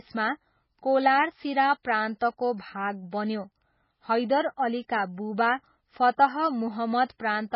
बिसमा, कोलार सिरा प्रान्तको भाग बन्यो, हैदर अलीका बुबा फतह मुहम्मद प्रान्तका